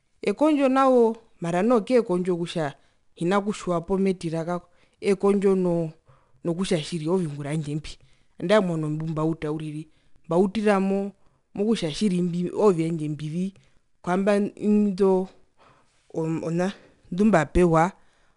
Ekondjo nawo mara noho kekondjo kutja hina kutjiwa poo metira kako eekondjo noo nokutja tjiri ooviungura vyandje mbi andae omwano mbumabuta uriri mbautira mo mokutja tjiri imbi oovyandje mbivii kwamba iindo ona ndu mbapewa